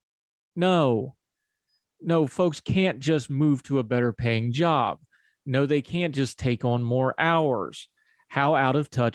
No, no, folks can't just move to a better paying job. No, they can't just take on more hours. How out of touch